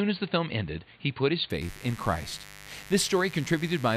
as the film ended, he put his faith in Christ. This story contributed by